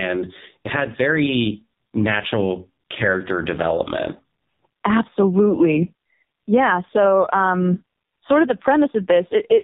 and it had very natural character development. Absolutely. Yeah. So, um, sort of the premise of this, it, it,